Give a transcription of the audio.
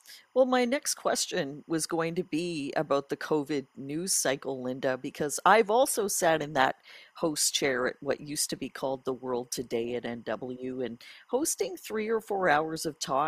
Well, my next question was going to be about the COVID news cycle, Lynda, because I've also sat in that host chair at what used to be called the World Today at NW, and hosting three or four hours of talk